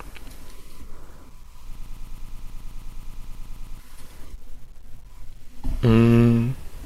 음,